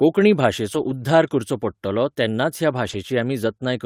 कोंकणी भाशेचो उध्दार करचो पडटलो तेन्नाच ह्या भाशेची आमी जतनाय